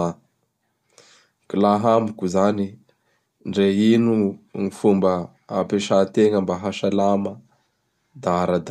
K kaha amiko izany, ndre ino gny fomba ampiasategna mba hasalama; da ara-dalà